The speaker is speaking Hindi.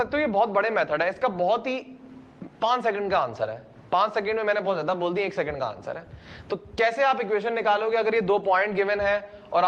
सकते हो ये बहुत बड़े मेथड है इसका बहुत ही पाँच सेकंड का आंसर है पाँच सेकंड में मैंने बहुत ज़्यादा बोल दिया एक सेकंड का आंसर है तो कैसे आप इक्वेशन निकालोगे अगर ये दो पॉइंट गिवन है और